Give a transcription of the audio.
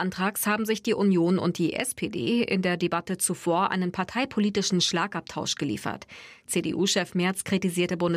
Antrags haben sich die Union und die SPD in der Debatte zuvor einen parteipolitischen Schlagabtausch geliefert. CDU-Chef Merz kritisierte